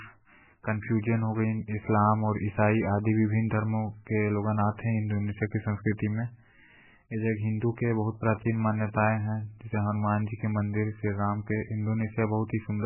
अउर इस्लाम भी आएल साथ ही हिंदू सभ्यता बहुत प्राचीन हे वहां के आऊ साथ ही जो नृत्य